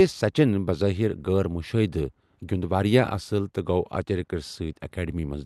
سچن، بظٲہر غٲر مشاہدٕ، گِیُنٛد واریاہ اصل تہٕ گوٚو اترِکس سۭتۍ اکیڈمی منٛز